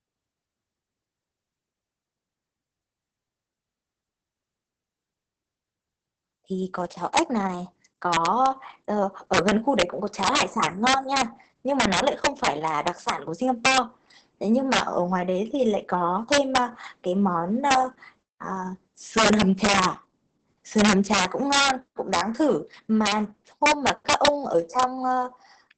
thì có cháo ếch này có ờ, ở gần khu đấy cũng có cháo hải sản ngon nha nhưng mà nó lại không phải là đặc sản của Singapore thế nhưng mà ở ngoài đấy thì lại có thêm à, cái món ờ, à, sườn hầm trà sườn hầm trà cũng ngon cũng đáng thử mà hôm mà các ông ở trong ờ,